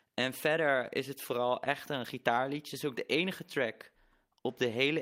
En verder is het vooral echt een gitaarliedje. Het is ook de enige track op de hele